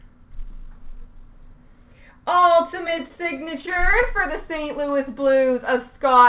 Ultimate signatures for the St. Louis Blues of Scott